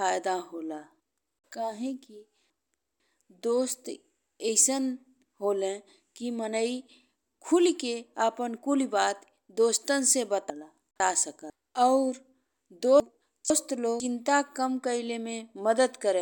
फायदा होला, काहे कि दोस्त अइसन होले कि माने खुली के आपन कुल बात दोस्तन से बता सकला। और दोस्त लोग चिंता कम कईले में मदद